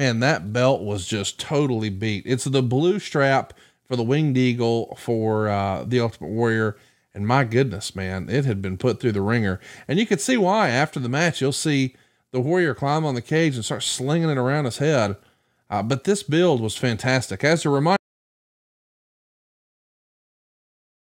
Man, that belt was just totally beat. It's the blue strap for the Winged Eagle for uh, the Ultimate Warrior. And my goodness, man, it had been put through the ringer. And you could see why after the match. You'll see the Warrior climb on the cage and start slinging it around his head. Uh, but this build was fantastic. As a reminder,